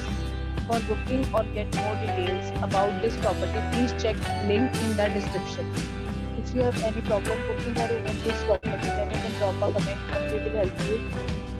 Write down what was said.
For booking or get more details about this property, please check link in the description you have any problem cooking or even this property then you can drop a comment and we will help you.